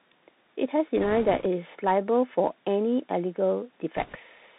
IT has denied that IT is liable for any A legal defects